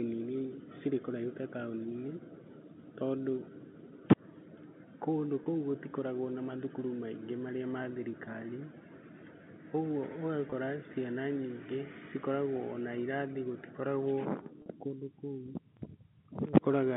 iria cirĩ kũraihu ta taũni-inĩ , tondũ kũndũ kũu gũtikoragwo na mathukuru maingĩ marĩa ma thirikari. Koguo ũgakora ciana nyingĩ cikoragwo na irathi gũtikoragwo kũndũ kũu nĩ ũkoraga